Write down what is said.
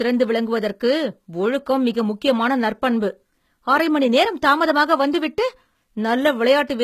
சிறந்து விளங்குவதற்கு ஒழுக்கம் மிக முக்கியமான நற்பண்பு. அரை மணி நேரம் தாமதமாக வந்து விட்டு நல்ல விளையாட்டு